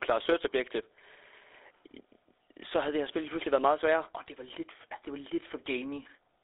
klare search objective, så havde det her spil pludselig været meget sværere. Og det var lidt, altså det var lidt for gamey.